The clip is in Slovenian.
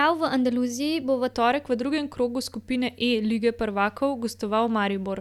Prav v Andaluziji bo v torek v drugem krogu skupine E lige prvakov gostoval Maribor.